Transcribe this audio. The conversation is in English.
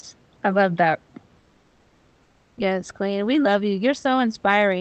I love that. Yes, Queen, we love you. You're so inspiring. I'm